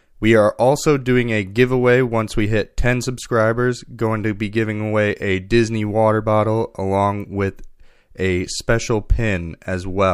We are also doing a giveaway once we hit 10 subscribers, going to be giving away a Disney water bottle along with a special pin as well.